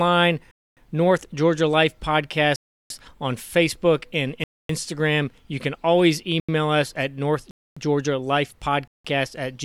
online. North Georgia Life Podcast on Facebook and Instagram. You can always email us at North Georgia Life Podcast at